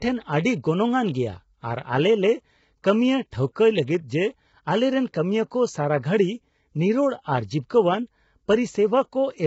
ᱴᱷᱮᱱ ᱟᱹᱰᱤ ᱜᱚᱱᱚᱝ ᱟᱱ ᱜᱮᱭᱟ, ᱟᱨ ᱟᱞᱮ ᱞᱮ ᱠᱟᱹᱢᱤᱭᱟ ᱴᱷᱟᱹᱣᱠᱟᱹᱭ ᱞᱟᱹᱜᱤᱫ ᱡᱮ ᱟᱞᱮᱨᱮᱱ ᱠᱟᱹᱢᱤᱭᱟᱹ ᱠᱚ ᱥᱟᱨᱟ ᱜᱷᱟᱹᱲᱤ ᱱᱤᱨᱚᱲ ᱟᱨ ᱡᱤᱵᱠᱟᱹᱣᱟᱱ ᱯᱚᱨᱤᱥᱮᱵᱟ ᱠᱚ